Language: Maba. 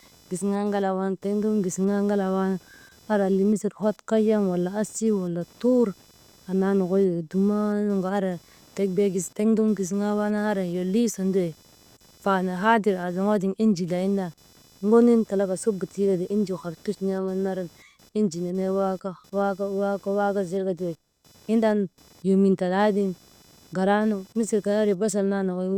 gisiŋaa ŋalaa waanan, tek ndoŋun gisiŋaa ŋalaa waanan andrian ti misil hot kayaŋ wala asii, wala tuur annaa nokoy wika dumnaanu adriyan, tek «hesitation» tek bee ndoŋun gisiŋaa waanan lolii sun ti wey faanan haadir aazoŋoo tiŋ enjii layin tan, ŋonun talaka subu tiika ti enjii kartuch n̰aaman naran enjii nnenee waaka, waaka, waaka, zirka ti wey indan yomin talaatiŋ garaanu misil kay andri basal naa nokoy,